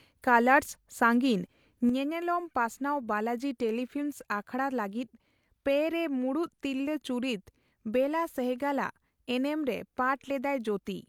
Colours ᱥᱟᱸᱜᱤᱧ ᱧᱮᱱᱮᱞᱚᱢ ᱯᱟᱥᱱᱟᱣ ᱵᱟᱞᱟᱡᱤ ᱴᱮᱞᱤᱯᱷᱤᱞᱤᱢᱥ ᱟᱠᱷᱟᱲᱟ ᱞᱟᱹᱜᱤᱫ ᱓ᱼᱨᱮ ᱢᱩᱬᱩᱛ ᱛᱤᱨᱞᱟᱹ ᱪᱩᱨᱤᱛ ᱵᱮᱞᱟ ᱥᱮᱦᱚᱜᱟᱞ ᱟᱜ ᱮᱱᱮᱢ ᱨᱮ ᱯᱟᱴ ᱞᱮᱫᱟᱭ ᱡᱳᱛᱤ ᱾